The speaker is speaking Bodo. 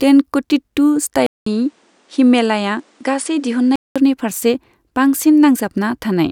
तेंनकुटीट्टु स्टाइलनि हिममेलाया गासै दिहुन्नायनिफारसे बांसिन नांजाबना थानाय।